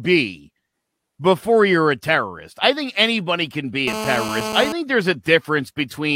be before you're a terrorist? I think anybody can be a terrorist. I think there's a difference between